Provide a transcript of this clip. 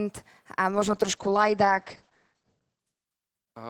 a možno trošku lajdák?